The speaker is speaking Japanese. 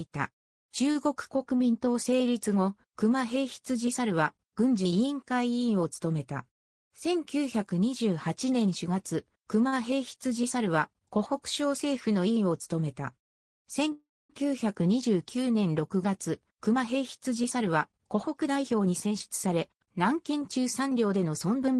た。中国国民党成立後、熊平羊猿は軍事委員会委員を務めた。1928年4月、熊平羊猿は湖北省政府の委員を務めた。1929年6月、熊平羊猿は湖北代表に選出され、南京中産領での孫文